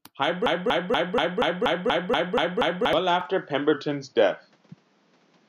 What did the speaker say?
Hybrid well after Pemberton's death.